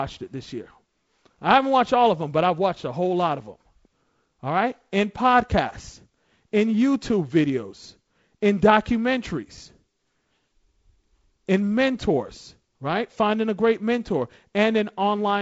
watched it this year. I haven't watched all of them, but I've watched a whole lot of them. All right? In podcasts, in YouTube videos, in documentaries in mentors, right? Finding a great mentor and in online